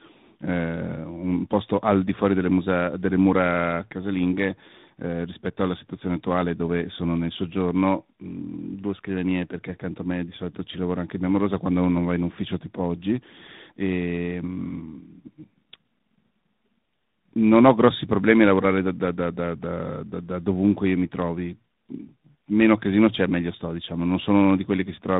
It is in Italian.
eh, un posto al di fuori delle, musa, delle mura casalinghe eh, rispetto alla situazione attuale dove sono nel soggiorno, mh, mm, due scrivanie perché accanto a me di solito ci lavora anche mia morosa quando non va in ufficio tipo oggi e, ehm, mh, non ho grossi problemi a lavorare da, da, da, da dovunque io mi trovi meno casino c'è, meglio sto, diciamo. Non sono uno di quelli che si trova